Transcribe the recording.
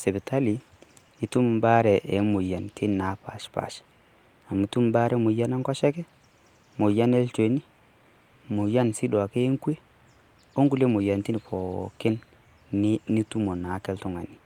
sipitali naa kitum ebaare oo moyiaritin napaasha paasha amu etum ebaare emoyian Enkoshoke, emoyian olnchoni, emoyian sii duake enkue, onkulie moyiaritin pooki nitumo naake oltung'ani.